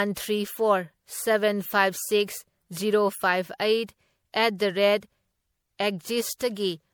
three four, seven five six, zero five eight at the rate ꯑꯦꯛꯖꯤꯁꯇꯒꯤ